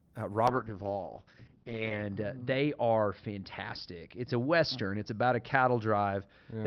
uh, Robert Duvall, and uh, mm. they are fantastic. It's a western. It's about a cattle drive. Yeah.